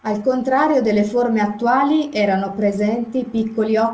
Al contrario delle forme attuali, erano presenti piccoli occhi